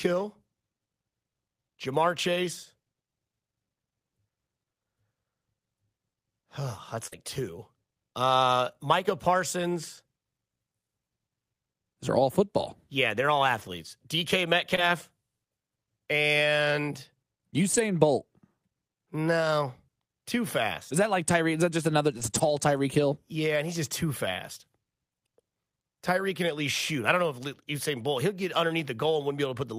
Hill, Ja'Marr Chase, That's like two. Uh, Micah Parsons. These are all football. Yeah, they're all athletes. DK Metcalf and Usain Bolt. No, too fast. Is that like Tyree? Is that just another? It's a tall Tyreek Hill. Yeah, and he's just too fast. Tyree can at least shoot. I don't know if Usain Bolt he'll get underneath the goal and wouldn't be able to put the